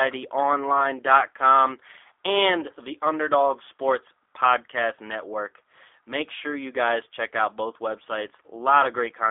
Online.com and the Underdog Sports Podcast Network. Make sure you guys check out both websites. A lot of great